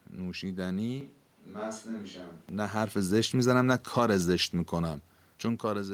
نوشیدنی مست نمیشم نه حرف زشت میزنم نه کار زشت میکنم چون کار